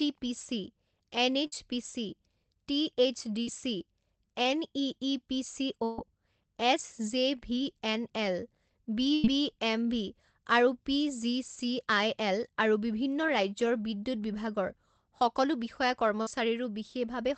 NTPC, NHPC, THDC, NEEPCO, SJVNL, BBMB আৰু PGCIL আৰু বিভিন্ন ৰাজ্যৰ বিদ্যুত বিভাগৰ সকলো বিষয়া কৰ্মচাৰীৰো বিশেষ ভাবে